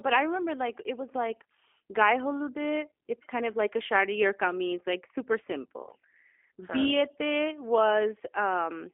But I remember like it was like guy holude. It's kind of like a shari or kamis, like super simple. Huh. Biete was um